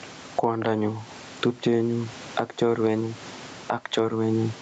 Kwondonyu, tupchenyuu ak chorwenyu ak chorwenyu